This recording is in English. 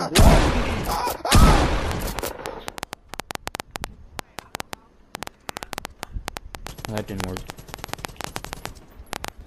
ah. that didn't work.